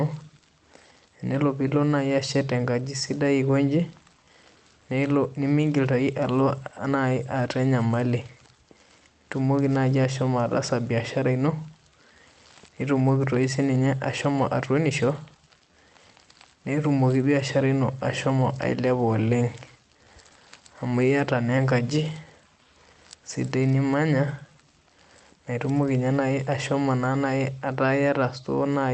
tenilo naaji ashet enkajit sidai aikoji nimintoki naaji ataa enyamali etumoki ashomo ataasa biashara eno naitumoki doi sininye ashomo atunisho netumoki biashar eno asho ailepa oleng amu eyata naa enkajit sidai nimanya neeku etumoki ashomo aaku eyata store nitumoki